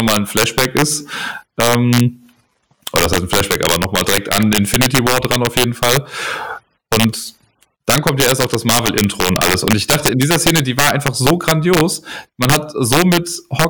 nochmal ein Flashback ist. Ähm, oder das heißt ein Flashback, aber nochmal direkt an Infinity War dran auf jeden Fall. Und dann kommt ja erst auch das Marvel-Intro und alles. Und ich dachte, in dieser Szene, die war einfach so grandios. Man hat so mit